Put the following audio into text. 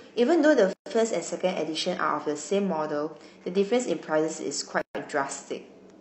even though the first and second edition are of the same model the difference in prices is quite drastic